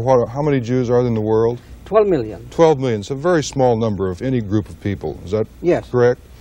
what, how many Jews are there in the world? 12 million. 12 million. It's a very small number of any group of people. Is that yes. correct?